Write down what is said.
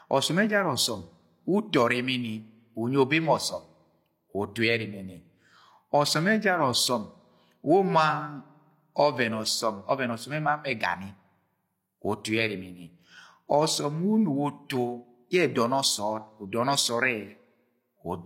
ọsọm ẹjara ọsọm we uto ọrimini unyi obẹ emo ọsọm wa utu yẹ erimini, ọsọm ejara ọsọm ọvẹn ọsọm ẹma mọ egani wa utu yẹ erimini. Ọsọm wẹ unugo utu yẹ e̱dọnọ sọọd, udọnọ sọọd ẹ wa utu